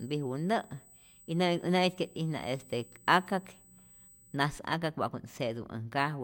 mpiju nä' y näi näijke't'ijna akak najs akak wa'ku't se'tu äj nkajuel,